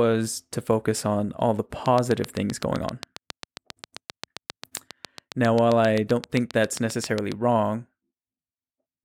was to focus on all the positive things going on. Now, while I don't think that's necessarily wrong,